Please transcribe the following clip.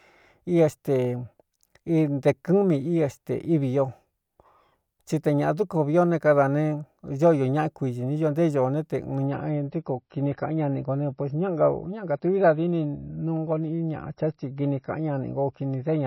i éste i nte kɨ́ɨn mi i este ívi ío tsí te ñāꞌa dúkoo vii o né káda ne ño i ñaꞌá kuiñī ní io nté ñoō né te ɨn ñaꞌa ntíkoo kini kāꞌan ña ni ngō ne pues ñáꞌ ñáꞌ kātu vi dadíni nuu ngo niꞌí ñaꞌa chá tsi kini kāꞌan ñani ngo kini dé